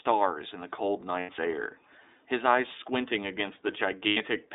stars in the cold night's air, his eyes squinting against the gigantic